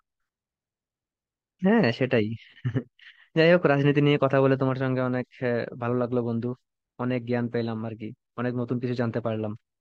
হ্যাঁ সেটাই যাই হোক রাজনীতি নিয়ে কথা বলে তোমার সঙ্গে অনেক আহ, ভালো লাগলো বন্ধু অনেক জ্ঞান পেলাম আর কি অনেক নতুন কিছু জানতে পারলাম